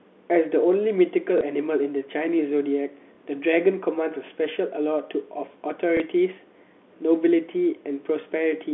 as the only mythical animal in the Chinese Zodiac the Dragon commands a special allure to of authorities nobility and prosperity